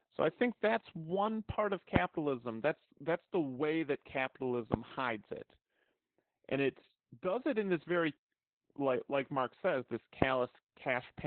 So I think that's one part of capitalism. That's, that's the way that capitalism hides it. And it does it in this very, like, like Marx says, this callous cash